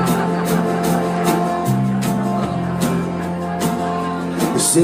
I said